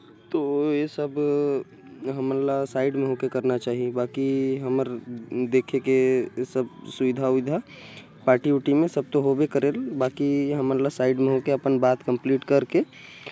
चाही।